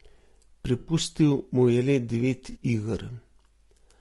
Prepustil mu je le devet iger.